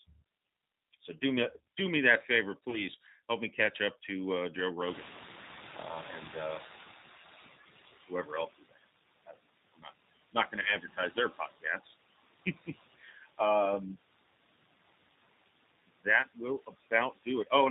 So do me do me that favor, please. Help me catch up to uh, Joe Rogan uh, and uh, whoever else is ahead of me. I don't know. I'm not not going to advertise their podcasts. um, that will about do it. Oh, and